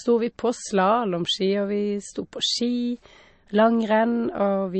stod vi på slalåmski, og vi stod på ski, langrenn, og